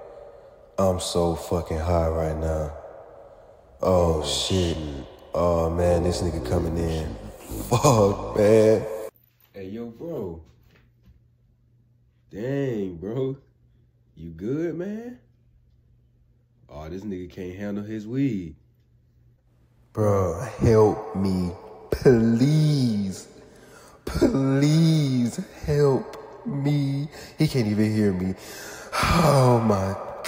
I'm so fucking high right now. Oh shit. Oh man, this nigga coming in. Fuck, man. Hey, yo, bro. Dang, bro. You good, man? Oh, this nigga can't handle his weed. Bro, help me, please. Please help me. He can't even hear me. Oh my